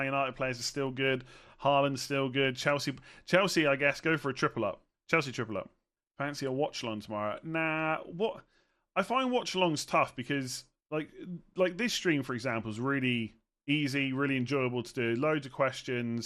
Man United players are still good. Haaland's still good. Chelsea, Chelsea, I guess, go for a triple up. Chelsea triple up. Fancy a watch along tomorrow? Nah. What? I find watch alongs tough because like like this stream, for example, is really easy, really enjoyable to do. Loads of questions,